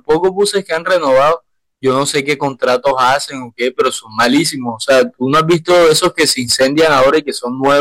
pocos buses que han renovado, yo no sé qué contratos hacen o qué, pero son malísimos, o sea, tú no has visto esos que se incendian ahora y que son nuevos